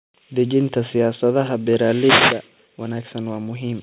Dejinta siyaasadaha beeralayda wanaagsan waa muhiim.